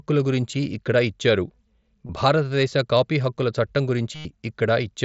గురించి ఇక్కడ ఇచ్చారు భారతదేశ కాపీహక్కుల చట్టం గురించి ఇక్కడ